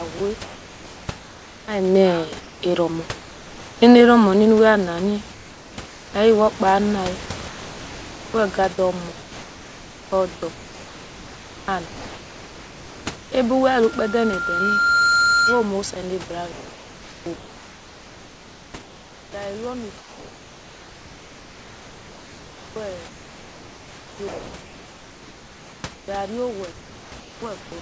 aeni aroma aniromani uwehenini aiwefahinin wegather omo odo anin abuweuvu padanidani omusebebua hobo wewonifo werowe wegono